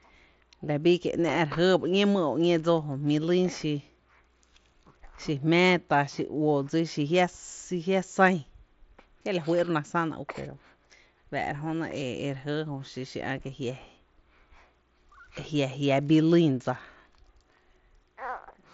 la bii kie’ ‘ná’ re jɇɇ ba ‘ñee my o ‘ñee dsoo jö jmý’ lýn xi xi jmⱥⱥ tá, xi uó dsi xi jia’ san, kie’ la fýý’ ro ná säna au pero re fⱥⱥ’ ro ra e re jɇɇ jö xi ä’ kie’ jia jia bin lýn dsa